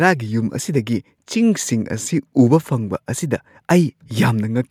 ꯚꯥꯔꯥꯒꯤ ꯌꯨꯝ ꯑꯁꯤꯗꯒꯤ ꯆꯤꯡꯁꯤꯡ ꯑꯁꯤ ꯎꯕ ꯐꯪꯕ ꯑꯁꯤꯗ ꯑꯩ ꯌꯥꯝꯅ ꯉꯛꯈꯤ